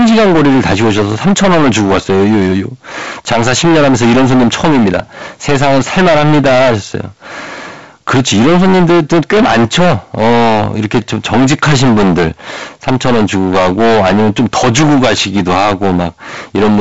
1시간 거리를 다시 오셔서 3,000원을 주고 왔어요. 유유유. 장사 10년 하면서 이런 손님 처음입니다. 세상은 살만합니다. 하셨어요. 그렇지. 이런 손님들도 꽤 많죠. 어, 이렇게 좀 정직하신 분들. 3,000원 주고 가고 아니면 좀 더 주고 가시기도 하고 막 이런